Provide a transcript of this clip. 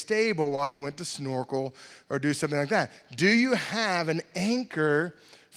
stable while you went to snorkel or do something like that. Do you have an anchor for